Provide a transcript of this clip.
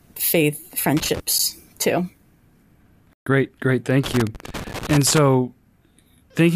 faith friendships too. Great, great. Thank you. And so, thinking